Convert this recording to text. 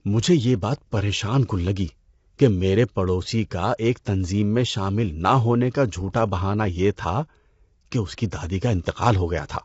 مجھے یہ بات پریشان کن لگی کہ میرے پڑوسی کا ایک تنظیم میں شامل نہ ہونے کا جھوٹا بہانہ یہ تھا کہ اس کی دادی کا انتقال ہو گیا تھا۔